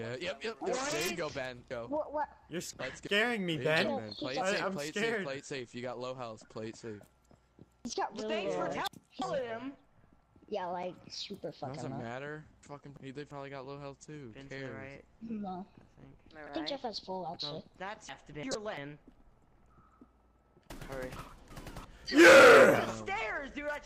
Yeah, yep, yep, yep. There you go, Ben. Let's go. What, what? You're scaring me, Ben. Go, ben. Play it safe, I'm play it scared. safe, play it safe. You got low health, play it safe. He's got really Thanks for telling him. Yeah, like, super fucking Doesn't matter. He, they fucking probably got low health too. Ben's Cares. Mm-hmm. right. No. I think. I think Jeff has full, actually. No. That's your left, Ben. Hurry. Yeah! I